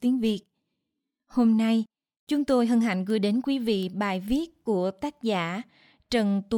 Tiếng Việt. Hôm nay, chúng tôi hân hạnh gửi đến quý vị bài viết của tác giả Trần